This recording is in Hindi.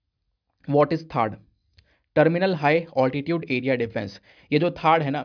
what is third terminal high altitude area defence ये जो थार्ड है ना